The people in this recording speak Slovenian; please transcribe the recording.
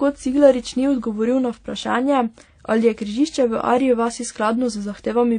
Ciglarič ni odgovoril na vprašanje, ali je križišče v Arji vasi skladno z zahtevami